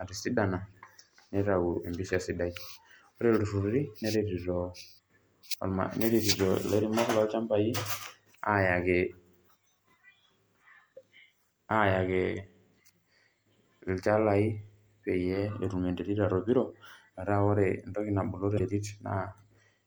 atisidana nitau empisha sidai ore ltururu neretito lairemok lolchambai ayaki ayaki lchalai peyiebetum enterit atipiro metaaa ore entoki napuku tenterit na